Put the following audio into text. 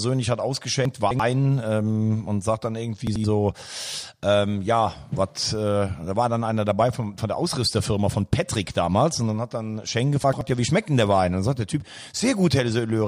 persönlich hat ausgeschenkt, Wein ähm, und sagt dann irgendwie so, ähm, ja, was, äh, da war dann einer dabei von, von der Ausrüsterfirma von Patrick damals und dann hat dann Schenk gefragt, ja, wie schmeckt denn der Wein? Und dann sagt der Typ, sehr gut, Herr Löhring,